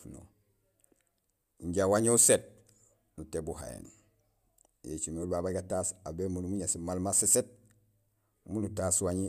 inja wañi uséét nutééb uhayéén; yo écimé oli babé gayaas aw bémundum uŋéés maal ma séséét miin utaas wañi